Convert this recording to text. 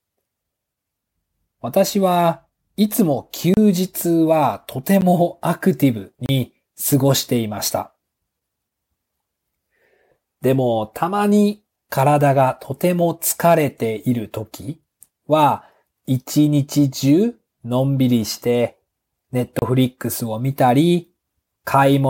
私はいつも休日はとてもアクティブに過ごしていました。でもたまに体がとても疲れている時は一日中のんびりしてネットフリックスを見たり買い